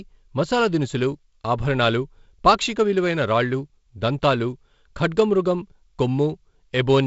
మసాలా దినుసులు, ఆభరణాలు, పాక్షిక విలువైన రాళ్ళు, దంతాలు, ఖడ్గమృగం కొమ్ము, ఎబోనీ,